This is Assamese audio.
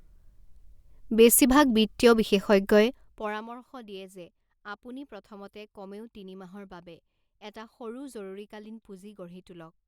বেছিভাগ বিত্তীয় বিশেষজ্ঞই পৰামৰ্শ দিয়ে যে আপুনি প্ৰথমতে কমেও তিনিমাহৰ বাবে এটা সৰু জৰুৰীকালীন পুঁজি গঢ়ি তোলক।